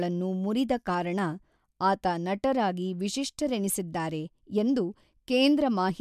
ಮುರಿದ ಕಾರಣ ಆತ ನಟರಾಗಿ ವಿಶಿಷ್ಟರೆನಿಸಿದ್ದಾರೆ ಎಂದು ಕೇಂದ್ರ